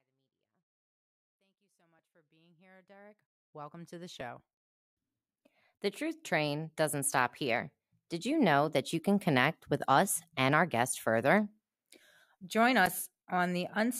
the media. Thank you so much for being here, Derrick. Welcome to the show. The Truth Train doesn't stop here. Did you know that you can connect with us and our guest further? Join us on the